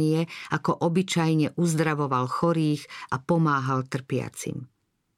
ako obyčajne uzdravoval chorých a pomáhal trpiacim.